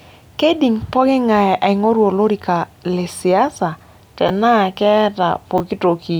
Keidim pooking'ae aing'oru olorika le siasa tenaa keeta pooki toki